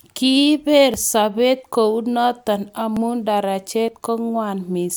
Kiibeer sobet kou notok amu darajet ko ngwan